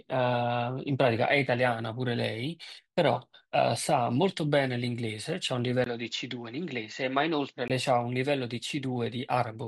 eh, in pratica è italiana pure lei, però eh, sa molto bene l'inglese, c'ha un livello di C2 in inglese, ma inoltre lei ha un livello di C2 di arabo